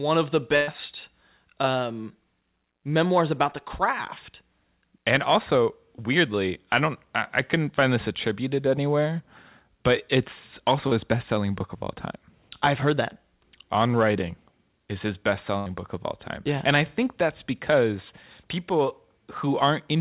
one of the best um, memoirs about the craft. And also, weirdly, I don't, I, I couldn't find this attributed anywhere, but it's also his best-selling book of all time. I've heard that. On Writing is his best-selling book of all time. Yeah, and I think that's because people who aren't